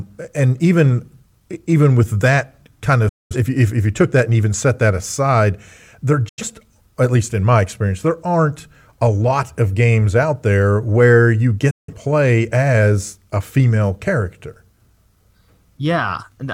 and even even with that kind of if if, if you took that and even set that aside, there just at least in my experience there aren't a lot of games out there where you get play as a female character. Yeah,